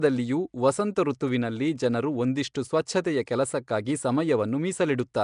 ನಗರದಲ್ಲಿಯೂ, ವಸಂತ ಋತುವಿನಲ್ಲಿ ಜನರು ಒಂದಿಷ್ಟು ಸ್ವಚ್ಛತೆಯ ಕೆಲಸಕ್ಕಾಗಿ ಸಮಯವನ್ನು ಮೀಸಲಿಡುತ್ತಾರೆ.